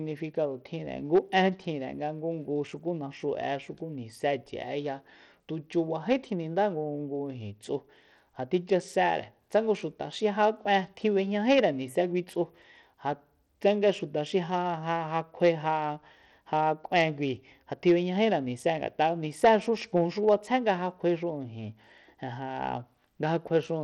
significado tjinre ngu en tjinre nga ngungu xuku naxu'e xuku nisechiya tu chubají tjinindá ngu ijin tsu ja tjichasere tsa ngu xuta xui ja k'uen tjib'ejñajíre nise kui tsu ja tsanga xuta xi ja- ja ja kjuae ja k'uen kui ja tjib'eñajíre nise ngat'a nisexu xkun xu b'atsje nga ja kjuaexu ijin ja nga ja kjuaexu